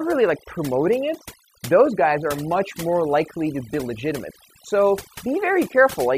really like promoting it, those guys are much more likely to be legitimate. So be very careful. Like,